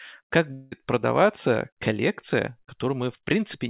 как будет продаваться коллекция, которую мы в принципе